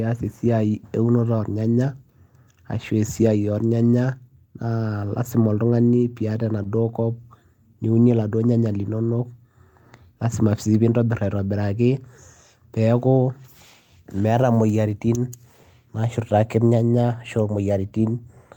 pias esiai eunoto ornyanya ashu esiai ornyanya naa lasima oltung'ani piata enaduo kop niunie laduo nyanya linonok lasima sii pintobirr aitobiraki peeku meeta imoyiaritin nashurtaki irnyanya ashu imoyiaritin